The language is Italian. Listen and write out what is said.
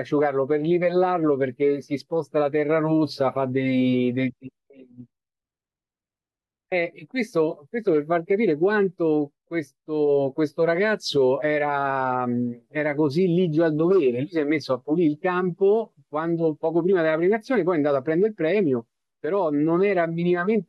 asciugarlo, per livellarlo, perché si sposta la terra rossa, fa dei, dei- Eh, e questo, questo per far capire quanto questo, questo ragazzo era, mh, era così ligio al dovere. Lui si è messo a pulire il campo quando, poco prima della premiazione, poi è andato a prendere il premio, però non era minimamente